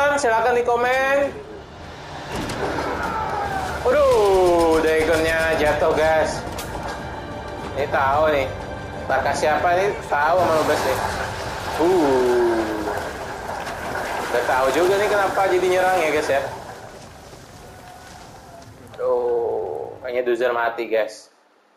silakan di komen. Waduh, dragonnya jatuh guys. Ini tahu nih. kasih siapa ini? Tahu sama guys nih. Uh. Gak tahu juga nih kenapa jadi nyerang ya guys ya. Oh, kayaknya Dozer mati guys.